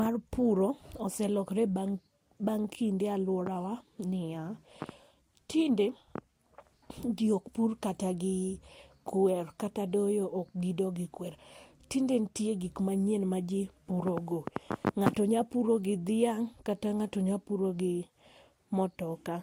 mar pur oselokre bang kinde e aluora wa ni ya, tinde ji ok pur kata gi kwer kata doyo be ok gi do gi kwer tinde nitie ng'ato nya puro gi dhiang kata ngato nya puro gi motoka